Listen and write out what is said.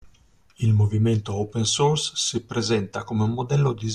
Il movimento Open Source si presenta come un modello di